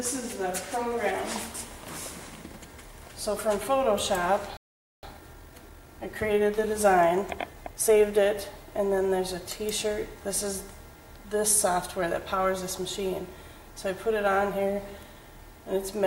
this is the program. So from Photoshop, I created the design, saved it, and then there's a t-shirt. This is this software that powers this machine. So I put it on here and it's